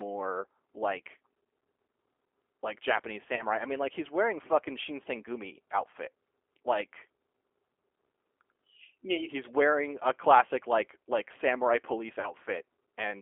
more like like Japanese samurai. I mean, like he's wearing fucking Shinsengumi outfit, like. Yeah, he's wearing a classic like like samurai police outfit, and